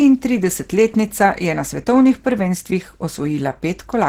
Triintridesetletnica je na svetovnih prvenstvih osvojila pet